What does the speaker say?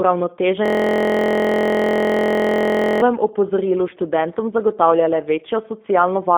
uravnoteženje njegovem opozorilu študentom zagotavljale večjo socialno